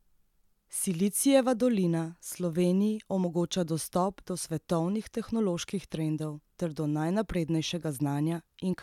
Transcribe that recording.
Silicijeva dolina Sloveniji omogoča dostop do svetovnih tehnoloških trendov ter do najnaprednejšega znanja in